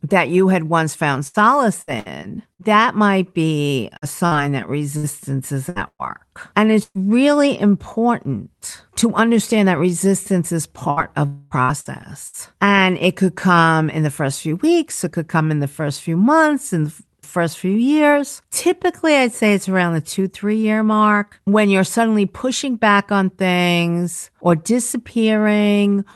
that you had once found solace in, that might be a sign that resistance is at work. And it's really important to understand that resistance is part of process. And it could come in the first few weeks. It could come in the first few months in the first few years. Typically, I'd say it's around the two, three year mark when you're suddenly pushing back on things or disappearing,